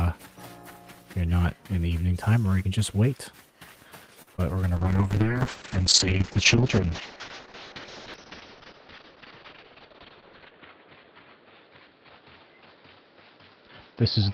you're not in the evening time, or you can just wait. But we're going to run over there and save the children. This is